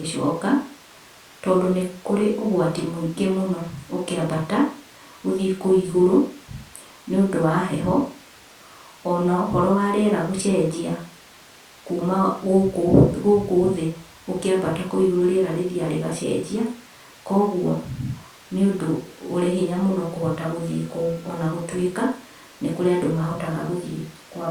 tũgĩcoka tondũ nĩ kũrĩ ũgwati mũingĩ mũno ũngĩambata gũthiĩ kũu igũrũ nĩ ũndũ wa heho ona ũhoro wa rĩera gũcenjia. Kuma gũkũ thĩ ũkĩambata kũu igũrũ riera rĩthiaga rĩgacenjia koguo nĩ ũndũ ũrĩ hinya mũno kũhota gũthiĩ kũu ona gũtuĩka nĩ kũrĩ andũ mahotaga gũthiĩ